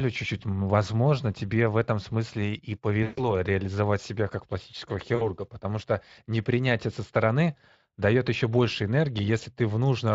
чуть-чуть. Возможно, тебе в этом смысле и повезло реализовать себя как пластического хирурга, потому что непринятие со стороны дает еще больше энергии. Если ты в нужное